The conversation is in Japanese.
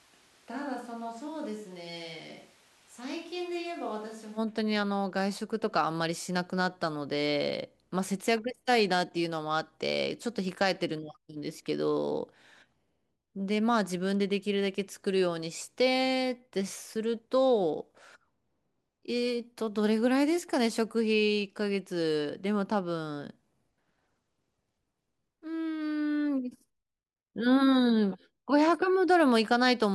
ただその、そうですね、最近で言えば私本当にあの、外食とかあんまりしなくなったので、まあ節約したいなっていうのもあって、ちょっと控えてるのはあるんですけど、で、まあ自分でできるだけ作るようにして、ってすると、えーっと、どれぐらいですかね、食費1ヶ月。でも多分、うーん、うーん、500ドルもいかないと思